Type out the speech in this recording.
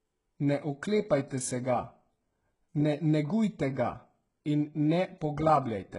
Ne oklepajte se ga, ne negujte ga in ne poglabljajte.